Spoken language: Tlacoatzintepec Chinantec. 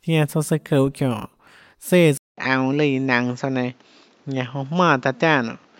zianã tsouã søã çuhå çiónhå sùã tsøã aunå lùã iã naønå tsouã nenã ñanã jonã jmánã taã tiánå